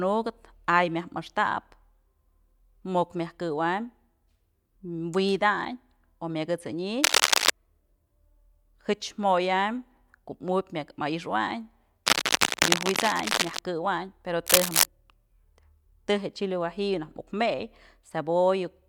plukëp a'ay myajpë a'axtäp mo'ok myaj këwaynbyë wi'idayn o myëk jët'sënyë jëch joyaymbyë ko'o mubyë ma'ixawayn myojwi'isayn myaj këwayn pero të, të je'e chile guajillo najk muk meyë cebolla,